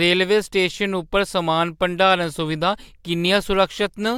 Rail स्टेशनै उप्पर समान भंडारण सुविधां किन्नियां सुरक्खत न?